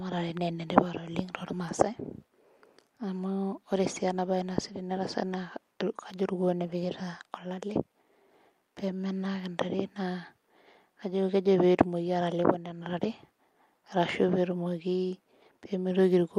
eramatare naa ene tipat oleng toolmaasae. ore sii ena tasat naa kajo irkuon epikitae olale. pee menak intare. naa kajo kejo pee etumoki atalepo nena tare, arashu peetumoki. pee mitoki